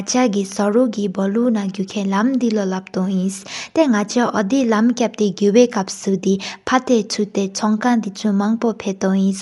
སོབ་ཝེ་ལབ་ས་ལེ་ནག་ཆ་གི་སོ་རུ་གི་བོ་ལུ། གུ་ཁེན་ལམ་དི་ལོ་ལབ་ཏོ་ཨིནས། ཏེ་ནག་ཆ་གི་ཨོ་དེ་ལམ་ཀ་བྷེ་གུ་ཝའི་ཀབ་སུ། ཕ་ཏ་ཆུ་ཏ་ཆོང་ཀང་དི་ཆུ་མང་པོ།